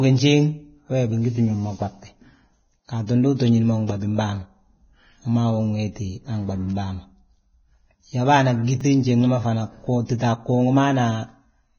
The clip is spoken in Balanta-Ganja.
gugin jéŋ wee bingiti ñób mo ɓabte. Gaatu ndu uto ñín mo nɓabin bàa ma, wi maa wi unwéeti a nɓabim bàa ma, he baana gyíŧi njiŋne beg fana títa a gungu ma hana